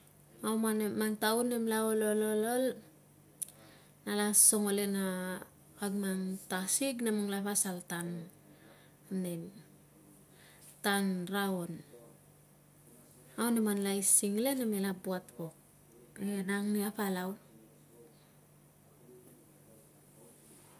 Au man namem mang taun nem la ol ol nala songo le na kag mang tasig nemlong la pasal tan nem tan raon au nemlong anla aising le na me la buat pok. Nang nia palau.